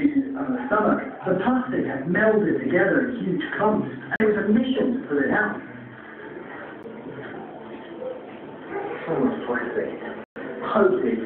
juices in uh, the stomach, the plastic had melded together in huge clumps, and it was a mission to pull it out. So much plastic, totally